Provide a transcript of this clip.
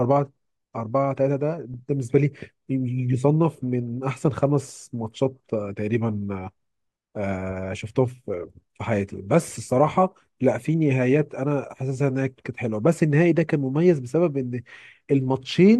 4 4 3 ده ده بالنسبه لي يصنف من احسن خمس ماتشات آه، تقريبا آه، شفتهم في في حياتي بس الصراحة لا في نهايات انا حاسسها انها كانت حلوة بس النهائي ده كان مميز بسبب ان الماتشين